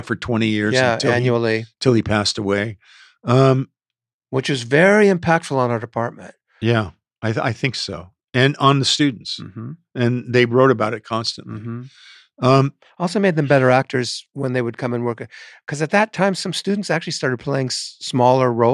for 20 years. Yeah, annually. He, till he passed away. Um, which is very impactful on our department. Yeah, I, th- I think so. And on the students. Mm-hmm. And they wrote about it constantly. Mm-hmm. Um, also made them better actors when they would come and work. Because at that time, some students actually started playing s- smaller